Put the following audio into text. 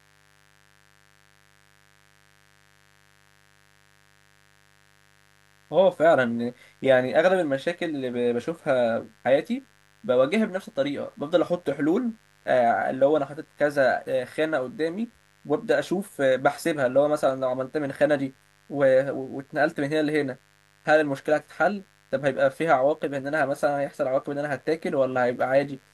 اه فعلا يعني اغلب المشاكل اللي ب- بشوفها في حياتي بواجهها بنفس الطريقه بفضل احط حلول آه، اللي هو انا حاطط كذا آه، خانه قدامي وابدا اشوف آه، بحسبها اللي هو مثلا لو عملت من الخانه دي و- و- واتنقلت من هنا لهنا هل المشكله هتتحل طب هيبقى فيها عواقب ان انا مثلا هيحصل عواقب ان انا هتاكل ولا هيبقى عادي